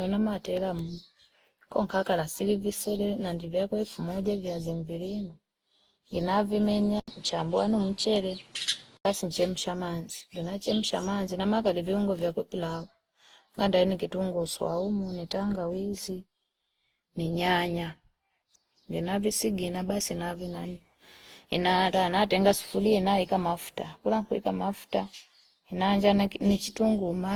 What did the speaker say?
kunona matela mmm! konkakala silivisele nandi vyako elfu moja vyazi mviringo unavimenya chambuanu mchele basi nchemsha manzi vinachemsha mazi naakele viungo vyakupilau andaeni kitunguu swaumu nitangawizi ni nyaanya nina visigina basinavinani ina arana natenga sufuria naeka mafuta kwila kueka mafuta naanja ni chitunguu